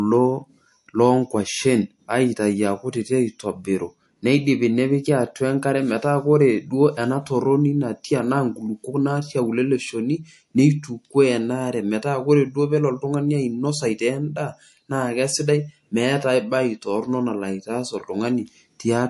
lonkwashen aitobiru nepiki atua enkare metaa ore duo ena toroni natii atua ele shoni, nituku enaare metaa ore duo pelo oltungani ainosa endaa na kesidai meeta aai bae toronok nalo aitaas oltungani tiatua